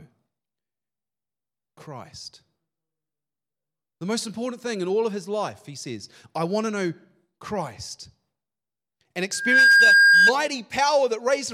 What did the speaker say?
Christ. The most important thing in all of his life, he says, I want to know Christ and experience the mighty power that raised